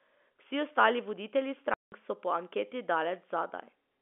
Vsi ostali voditelji strank so po anketi daleč zadaj.